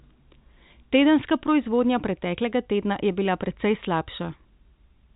Tedenska proizvodnja preteklega tedna je bila precej slabša.